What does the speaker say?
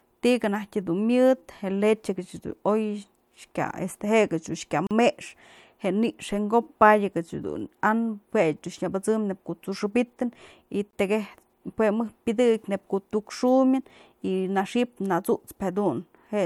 ti'ik anajtyë dun myëdë je leche dun oy, este jek dun kya me'ex, je ni'ix jen ko'op padyëkë an jue dun nyabësëm neyb ko'o t'suxëbytën y tëkëk jue mëjk pyëdëkneyb ko'o tuk xumyën y naxip nasut'spë jedun, je'e